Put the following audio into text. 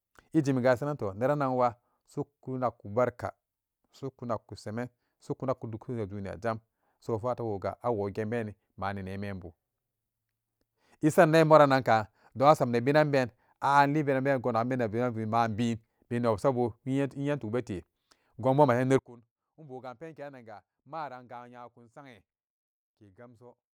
ijamiga asaranenran wa suko nako barka soko nal ko dolashi ra doniya jam so fala woga awogeben man a namembu isaram ne murananka dem casam nabe nan be anibe gona benanbe mabin ina wabsabu iyetokbele maran ga nyakon sonyer n kegamso.